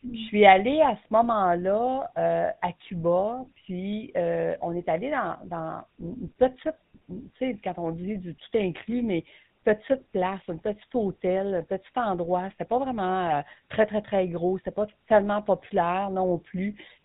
Je mmh. suis allée à ce moment-là euh, à Cuba, puis euh, on est allé dans, dans une petite, tu sais, quand on dit du tout inclus, mais petite place, un petit hôtel, un petit endroit. C'était pas vraiment très, très, très gros. C'était pas tellement populaire non plus,